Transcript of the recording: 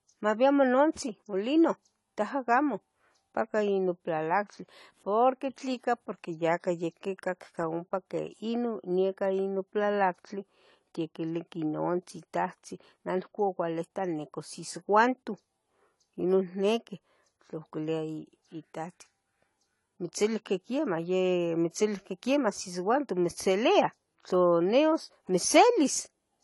mayabi monantzin molino tah agamo ompaca ino plalactli porque tlica porque ya quicacca que ompa ino neca ino plalactli quiquiliqui inontzi itahtzi, ua nohco cualitani nicosisouantoh ino niqui tla ohco quilbia itahtzi ¿mitzilui que quemah, yeh nitzilui que quemah sisiuanto mitzilia tlu nias mitzselis?